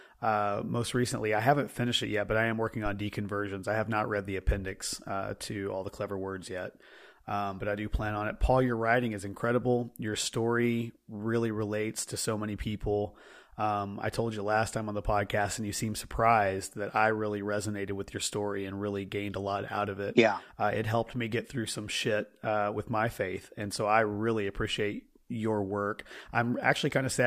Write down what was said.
uh, most recently. I haven't finished it yet, but I am working on deconversions. I have not read the appendix uh, to all the clever words yet, um, but I do plan on it. Paul, your writing is incredible. Your story really relates to so many people. Um, I told you last time on the podcast, and you seemed surprised that I really resonated with your story and really gained a lot out of it. Yeah, uh, it helped me get through some shit uh, with my faith, and so I really appreciate your work. I'm actually kind of sad